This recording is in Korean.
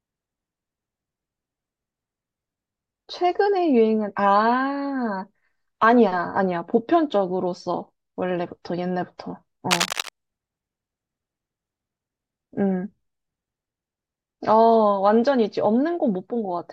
최근에 유행은, 아, 아니야, 아니야. 보편적으로 써. 원래부터, 옛날부터. 어, 응. 어, 완전이지. 없는 건 못 본 것 같아,